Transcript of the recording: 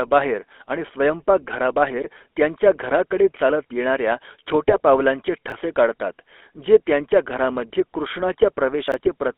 बाहेर आणि स्वयंपाकघराबाहेर त्यांच्या घराकडे चालत येणाऱ्या छोट्या पावलांचे ठसे काढतात, जे त्यांच्या घरामध्ये कृष्णाच्या प्रवेशाचे